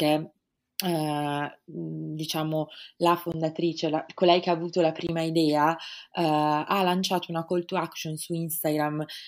che è eh, diciamo la fondatrice, la, colei che ha avuto la prima idea, eh, ha lanciato una call to action su Instagram